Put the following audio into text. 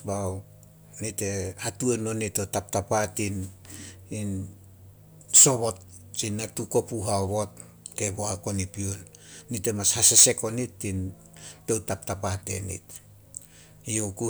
nit e hatuan nonit taptapa sobot tsi natu kopu haobot ke boak on i pion. Nit e mas hasesek onit tin tou taptapa tenit. Eyouh oku